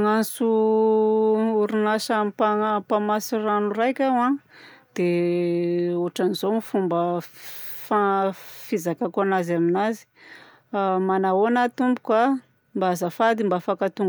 magnantso orinasa mpana- mpamatsy rano raika aho a, dia ôtran'izao ny fomba f- fa- fizakako anazy aminazy: "manahoana tompoko a, mba azafady mba afaka tonga